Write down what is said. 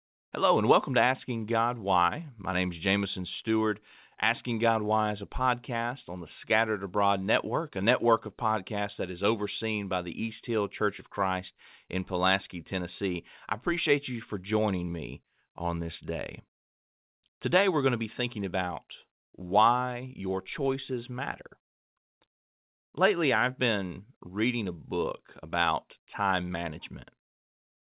Hello, and welcome to Asking God Why. My name is Jamison Stewart. Asking God Why is a podcast on the Scattered Abroad Network, a network of podcasts that is overseen by the East Hill Church of Christ in Pulaski, Tennessee. I appreciate you for joining me on this day. Today, we're going to be thinking about why your choices matter. Lately, I've been reading a book about time management.